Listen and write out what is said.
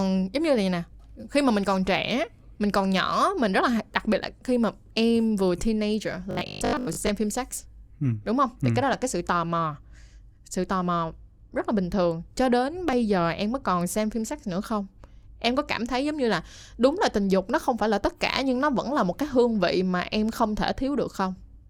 giống như này nè khi mà mình còn trẻ mình còn nhỏ mình rất là đặc biệt là khi mà em vừa teenager là em sẽ bắt đầu xem phim sex ừ. đúng không thì ừ. cái đó là cái sự tò mò sự tò mò rất là bình thường cho đến bây giờ em có còn xem phim sex nữa không em có cảm thấy giống như là đúng là tình dục nó không phải là tất cả nhưng nó vẫn là một cái hương vị mà em không thể thiếu được không